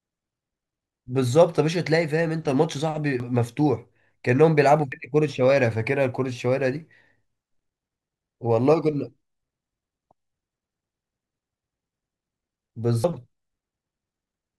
بالظبط يا باشا تلاقي فاهم انت الماتش صاحبي م- مفتوح كأنهم بيلعبوا في كرة شوارع فاكرها كرة الشوارع دي والله كنا بالظبط